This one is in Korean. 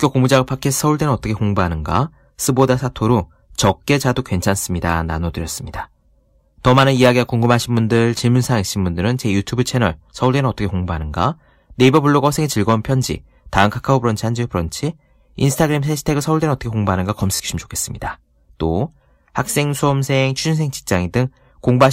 공부작업 팟캐스트 서울대는 어떻게 공부하는가? 스보다 사토로 적게 자도 괜찮습니다. 나눠드렸습니다. 더 많은 이야기가 궁금하신 분들, 질문사항 있으신 분들은 제 유튜브 채널 서울대는 어떻게 공부하는가? 네이버 블로그 어생의 즐거운 편지, 다음 카카오 브런치 한주 지 브런치, 인스타그램 해시태그 서울대는 어떻게 공부하는가 검색해주시면 좋겠습니다. 또 학생, 수험생, 취준생, 직장인 등 공부하시는